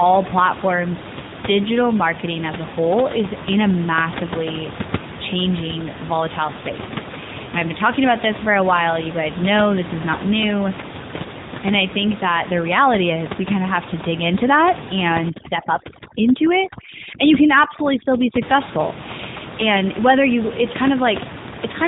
All platforms, digital marketing as a whole is in a massively changing, volatile space. And I've been talking about this for a while. You guys know this is not new. And I think that the reality is we kind of have to dig into that and step up into it. And you can absolutely still be successful. And whether you, it's kind of like, it's kind